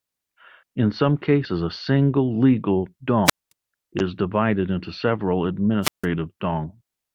In some cases, a single legal "dong" is divided into several administrative "dong".